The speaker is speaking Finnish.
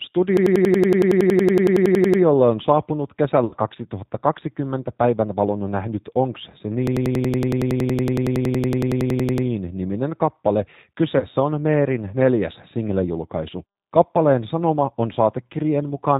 Studiolle on saapunut kesällä 2020 päivän valon nähnyt Onks se niin niminen kappale. Kyseessä on Meerin neljäs singlejulkaisu. Kappaleen sanoma on saatekirjeen mukaan